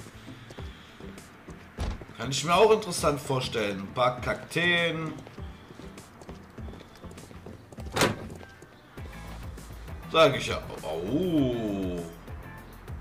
Kann ich mir auch interessant vorstellen. Ein paar Kakteen. Sag ich ja. Oh.